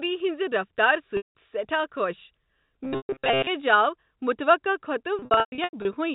ہٕنٛزِ رفتار سۭتۍ سیٹھاہ خۄش ۔ میون پیکج آو متوقع کھوتہٕ واریاہ برونٛہٕے۔